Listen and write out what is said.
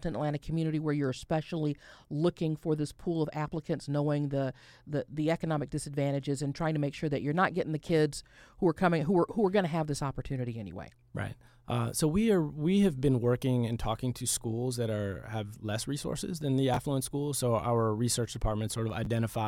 Atlanta community where you're especially looking for this pool of applicants, knowing the, the, the economic disadvantages and trying to make sure that you're not getting the kids who are coming, who are, who are going to have this opportunity anyway? Right. Uh, so we are we have been working and talking to schools that are have less resources than the affluent schools. So our research department sort of identifies